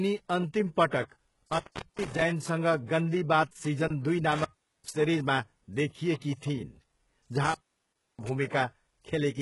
उनी अन्तिम पटक जैनसँग गन्दी बात सिजन दुई सिरिजमा देखिएकी थिइन्, जहाँ भूमिका खेलेकी